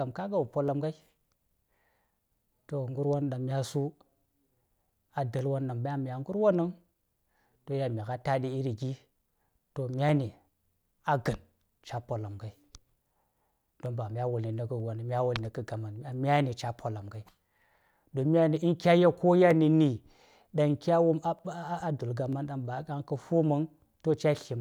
kam, kaga wo Polamnghai. To ngarwon daŋ myasu a del won daŋ myan migha garwon vaŋ, to yan migha̱ taɗi iri gi:, to myani, a gan, ca polamngahi. To ba mya wul-n ka gonŋ, mya wulni ka gaman ɗaŋ myani ca: polamnghai. Don myani in kya yel ko yan na-ni, ɗaŋ kya wumi a du̱l gaman daŋ ba kə fu̱m vaŋ, to myani cayi slimnghai.